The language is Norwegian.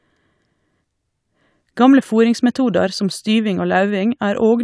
Gamle fôringsmetodar som styving og lauving er òg